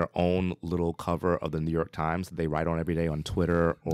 own little cover of the New York Times that they write on every day on Twitter or